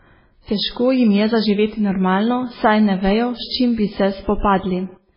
Težko jim je zaživeti normalno, saj ne vejo, s čim bi se spopadli.